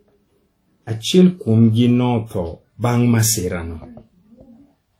Achiel kuomgi notho bang' masirano.